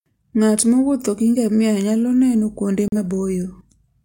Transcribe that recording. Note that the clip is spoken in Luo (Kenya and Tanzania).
Ng'at mowuotho gi ngamia nyalo neno kuonde maboyo.